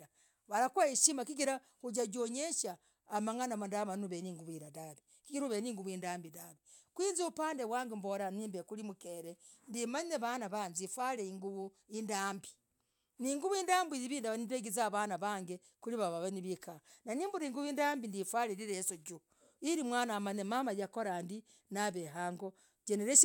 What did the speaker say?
walakuwa heshima chigirah ujajionyesha amang'ana madamanuu dahv ufwari indambii niguvoo hindimbii. ndegizaa vanaa vag kwirinavavakwikarah. namblah iguvoo imbii. ufware lileso juu ilimwana amanye mamah. yakorandii. navehangoo, jenereshenii